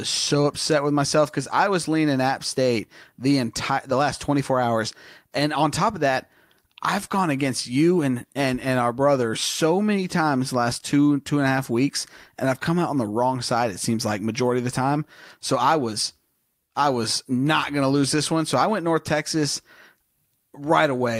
so upset with myself because I was leaning App State the entire the last twenty four hours, and on top of that, I've gone against you and and and our brother so many times last two two and a half weeks, and I've come out on the wrong side. It seems like majority of the time. So I was, I was not gonna lose this one. So I went North Texas right away